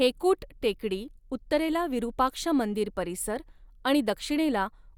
हेकुट टेकडी उत्तरेला विरूपाक्ष मंदिर परिसर आणि दक्षिणेला